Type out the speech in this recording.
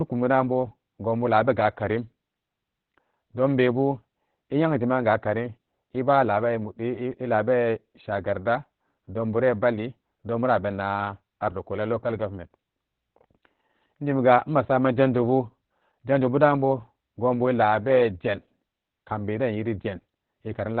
wurkum bu dunbo gonbu labega karim don bebu enyeng ejima ga karim eba elaabe mu-elabee shagarda don bure bali don bu ra benna ardo kola local government injimiga masaman janjo bu. janjo bu dun bo gonbu elabejen kambe den yin jen. I karim